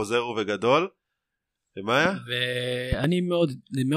ובגדול ומאיה? ואני מאוד מאוד